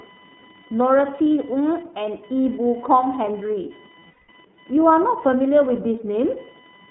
Norothy Ng and Ee Boon Kong Henry you are not familiar with these names